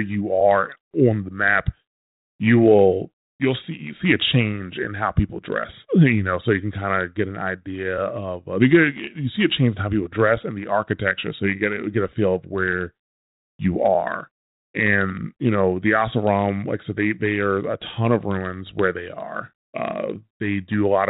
you are on the map, you will you'll see see a change in how people dress. You know, so you can kind of get an idea of uh, you, get, you see a change in how people dress and the architecture, so you get a, get a feel of where you are. And you know, the Oseram, like so, they they are a ton of ruins where they are. Uh, they do a lot